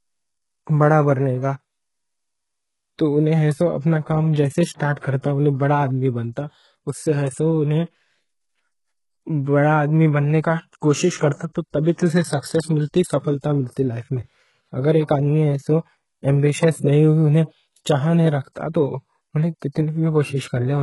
بڑا بننے کا، تو انہیں اپنا کام جیسے اسٹارٹ کرتا، انہیں بڑا آدمی بنتا۔ اُس سے انہیں بڑا آدمی بننے کی کوشش کرتا۔ تو تب ہی اسے سکسس ملتی، سفلتہ ملتی لائف میں۔ اگر ایک آدمی ایمبیشن نہیں، انہیں چاہ نہیں رکھتا، تو انہیں کتنے بھی کوشش کر لیں،